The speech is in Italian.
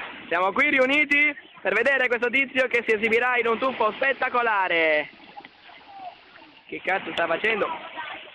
Siamo qui riuniti per vedere questo tizio che si esibirà in un tuffo spettacolare. Che cazzo sta facendo?